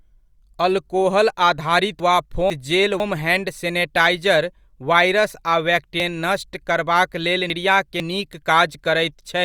Alcohol आधारित gel वा foam hand sanitiser virus आ बैक्टीरियाके नष्ट करबाक लेल नीक काज करैत छै।